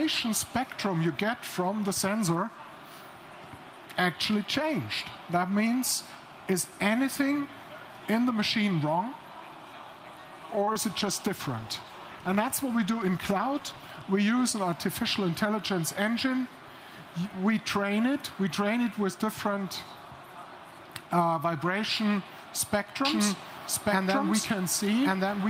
spectrum you get from the sensor actually changed. That means, is anything in the machine wrong or is it just different? And that's what we do in cloud. We use an artificial intelligence engine. We train it. We train it with different uh, vibration spectrums. And then we can see